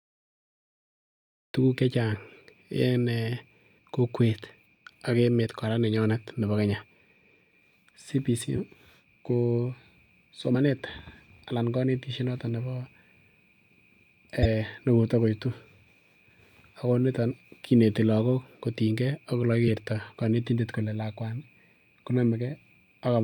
tuguk chechang en kokwet ak emet koraa nenyonet nebo Kenya, CBC ko somanet anan konetishet noton nebo eeh nekotokoitu ako niton kineti lagok kotiny ngee ok olekokikerto konetindet kole lakwani konomegee ak